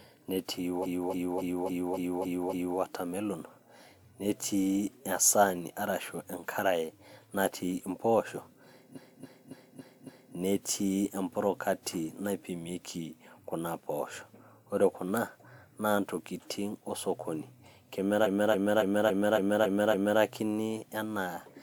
netii water melon, netii esaani arashu enkarai natii empoosho, netii emprokati naipimieki kuna poosho. Ore kuna naa intokitin osokoni, kimirakini anaa